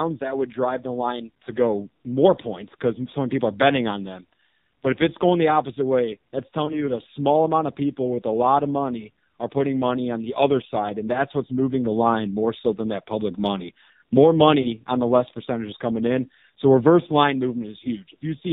that would drive the line to go more points because so many people are betting on them. But if it's going the opposite way, that's telling that a small amount of people with a lot of money are putting money on the other side. And that's what's moving the line more so than that public money. More money on the less percentages coming in. So reverse line movement is huge. If you see